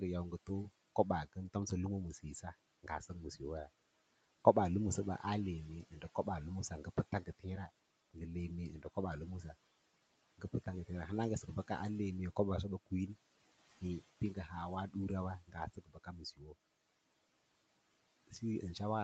yawo ngə too kobaa ngən tomsə kumu ma siyo sa ngaa sək ma siyo wara kobaa. Lumusuwa ale mee ndə kobaa lamusuwa ale mee ndə kobaa lumsa ngə teẽ ra, nga le mee ndə ko baa koɓaa lumusa, ngə pəts ngə teẽ ale mee kobaa lumu səba ɓə kwii hê pə ngə haa ua ɗura ngaa səkə bəka siyo siyo ndə shawara